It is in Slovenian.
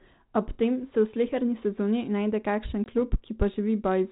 Ob tem se v sleherni sezoni najde kakšen klub, ki poživi boj